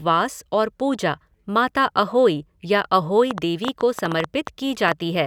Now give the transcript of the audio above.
उपवास और पूजा माता अहोई या अहोई देवी को समर्पित की जाती है।